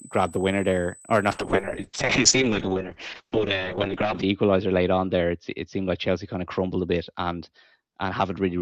grabbed the winner there, or not the winner. It, it seemed like a winner, but uh, when they grabbed the equaliser late on there, it, it seemed like Chelsea kind of crumbled a bit and and haven't really